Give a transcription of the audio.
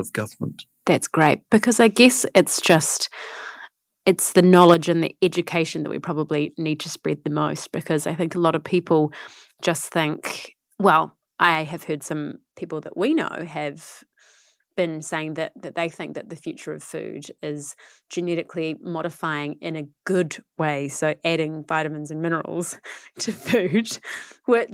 government that's great because I guess it's just it's the knowledge and the education that we probably need to spread the most because I think a lot of people just think, well, I have heard some people that we know have been saying that that they think that the future of food is genetically modifying in a good way, so adding vitamins and minerals to food, which